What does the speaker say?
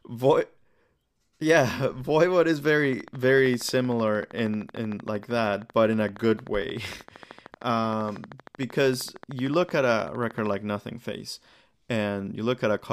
Yeah, Voivod is very very similar in in like that, but in a good way. um, because you look at a record like Nothing Face and you look at a